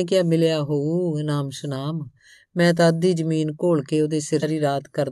ਕਿਹਾ ਮਿਲਿਆ ਹੋਊ ਇਨਾਮ ਸੁਨਾਮ ਮੈਂ ਤਾਂ ਅੱਧੀ ਜ਼ਮੀਨ ਘੋਲ ਕੇ ਉਹਦੇ ਸਿਰ ਸਾਰੀ ਰਾਤ ਕਰਦਾ